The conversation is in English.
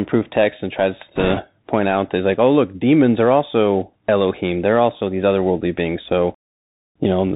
proof text and tries to point out that he's like, oh, look, demons are also Elohim. They're also these otherworldly beings. So, you know,